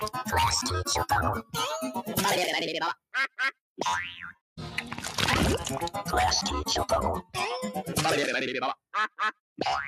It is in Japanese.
Class